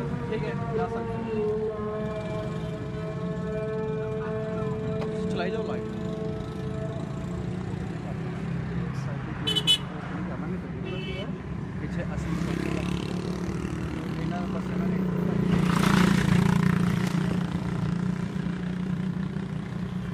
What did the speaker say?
ठीक है हाँ।